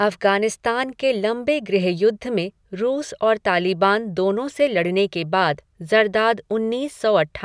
अफ़गानिस्तान के लंबे गृहयुद्ध में रूस और तालिबान दोनों से लड़ने के बाद ज़रदाद उन्नीस सौ